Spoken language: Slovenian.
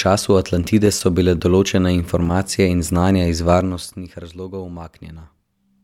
času Atlantide so bile določene informacije in znanja iz varnostnih razlogov umaknjena.